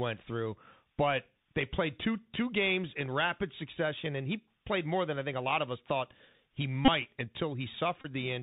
went through, but they played two two games in rapid succession, and he played more than I think a lot of us thought he might until he suffered the